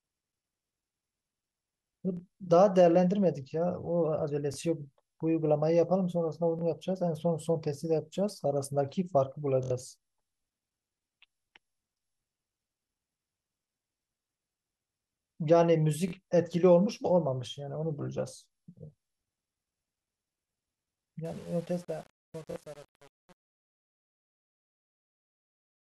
Bu Daha değerlendirmedik ya. O acelesi yok. Bu uygulamayı yapalım sonrasında onu yapacağız. En son son testi de yapacağız. Arasındaki farkı bulacağız. Yani müzik etkili olmuş mu olmamış yani onu bulacağız. Yani ön testle son test arasındaki bakacağız işte bir değişiklik oldu mu?